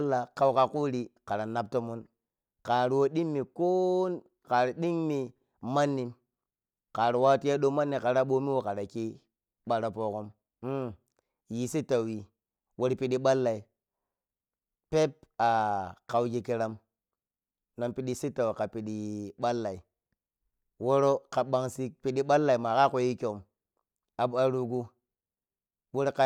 balla. Kauka kuri kara nap tomon ari woro dimmi koo kari dimmi mannin kari watu dho manni kara bomi whokara khi bara pogon um, yi sittauyi, waru pidi ballai pep ah kaugi kiram pidi sittau ka pida ballal woro ka bansik pidi ballai aka kuyi kyom ab arogo wur kaya